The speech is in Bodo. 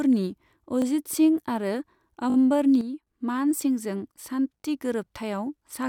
अजीत सिंह आरो अंबरनि मान सिंहजों शान्ति गोरोबथायाव